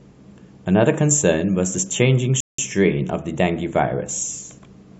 another concern was the changing strain of the dengue virus